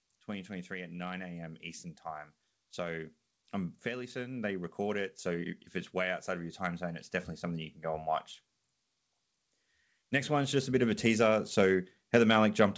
2023 at 9 a.m. Eastern Time. So I'm um, fairly certain they record it. So if it's way outside of your time zone, it's definitely something you can go and watch. Next one's just a bit of a teaser. So Heather Mahalik jumped